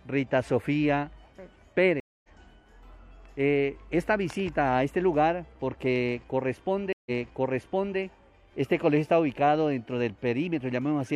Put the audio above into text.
Rita Sofía Pérez. Eh, esta visita a este lugar, porque corresponde, este colegio está ubicado dentro del perímetro, llamemos así,